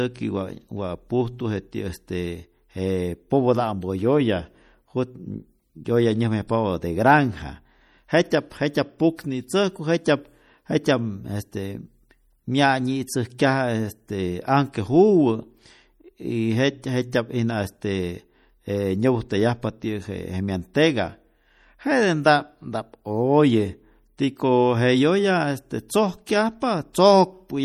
nyi'tzäki wa wa pujtu je ti'yäk este je popota'mpä yoya, jut e ä yoya nyäjmayajpapä te granja jetyap jetyap puksni'tzäjku, jetyap jetyam este mya'nyitzäjkyaj este anhke juwä, y jet jetya'pijna este e nyäpujtayajpa ti'yäk je myantega, jete nta'p nta'p oye, tiko je yoya este tzojkyajpa tzokpä'yajpatä